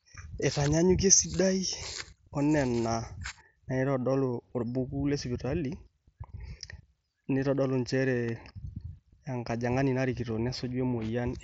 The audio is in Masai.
eitanyanyuki esidai onena naaitodolu orbuku lesipitali naitodolu njere enkajang'ani narikito nesuju emueyian